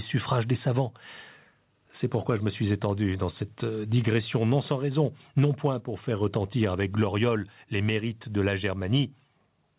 suffrages des savants. C'est pourquoi je me suis étendu dans cette euh, digression non sans raison, non point pour faire retentir avec gloriole les mérites de la Germanie,